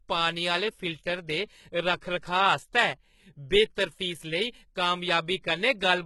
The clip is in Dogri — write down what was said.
पानी आह्‌ले फिल्टरै दे रक्ख-रखाऽ आस्तै बेह्‌तर फीसा लेई कामयाबी कन्नै